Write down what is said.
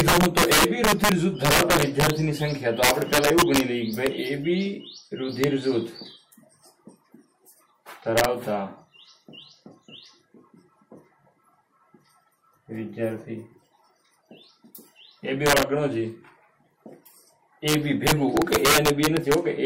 કીધું હું તો એ બી રુધિર જૂથ ધરાવતા વિદ્યાર્થીની સંખ્યા તો આપણે પહેલા એવું ગણી લઈએ કે ભાઈ એબી રુધિર જૂથ ધરાવતા વિદ્યાર્થી એ બી વાળા ગણો છે એ બી ભેગું ઓકે એ અને બી નથી ઓકે